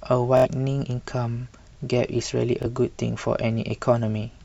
a widening income gap is rarely a good thing for any economy